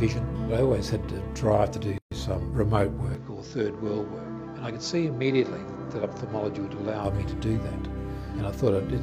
vision. I always had to drive to do some remote work or third world work. And I could see immediately that ophthalmology would allow me to do that. And I thought